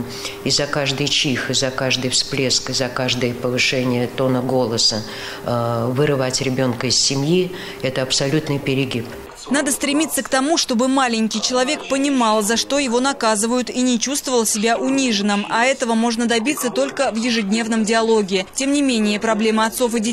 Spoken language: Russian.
И за каждый чих, и за каждый всплеск, и за каждое повышение тона голоса э, вырывать ребенка из семьи – это абсолютный перегиб. Надо стремиться к тому, чтобы маленький человек понимал, за что его наказывают и не чувствовал себя униженным. А этого можно добиться только в ежедневном диалоге. Тем не менее, проблема отцов и